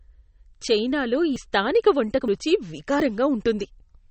చైనాలో ఈ స్థానిక వంటకం రుచి వికారంగా ఉంటుంది.